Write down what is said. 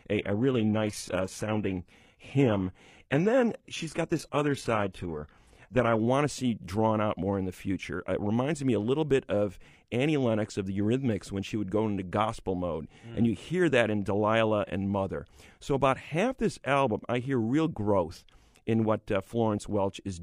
a, a really nice uh, sounding hymn. And then she's got this other side to her that I want to see drawn out more in the future. It reminds me a little bit of Annie Lennox of the Eurythmics when she would go into gospel mode, mm. and you hear that in Delilah and Mother. So about half this album, I hear real growth in what uh, Florence Welch is